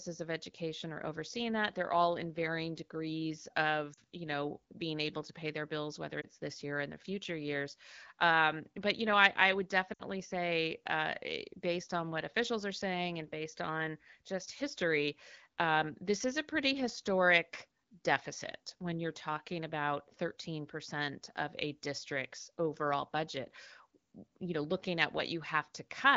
of education are overseeing that. They're all in varying degrees of, you know, being able to pay their bills, whether it's this year or in the future years. Um, but, you know, I, I would definitely say, uh, based on what officials are saying and based on just history, um, this is a pretty historic deficit when you're talking about 13% of a district's overall budget. You know, looking at what you have to cut